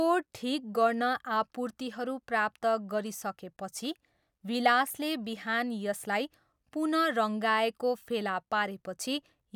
ठिक गर्न आपूर्तिहरू प्राप्त गरिसकेपछि, विलासले बिहान यसलाई पुनः रङ्गाइएको फेला पारेपछि